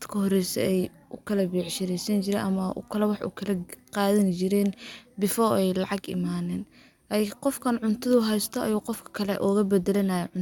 dadka horese ay ukala becsharesan jiren ama wax ukala qadan jiren, before ay lacag imanin qofkan cuntadu haysto ayu qofkale ogabadalanay